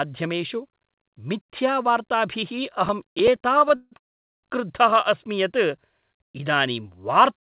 मिथ्यावार्ताभिः अहम् एतावत् क्रुद्धः अस्मि यत् इदानीं वार्ताः